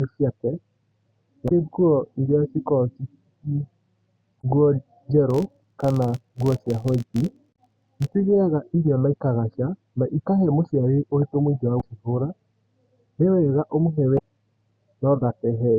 nguoinĩ na nguo iria cikoragwo ci nguo njerũ kana nguo cia